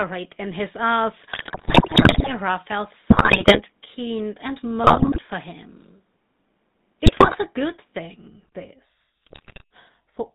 buried in his ass, and Aziraphale sighed and keened and moaned for him. It was a good thing, this. For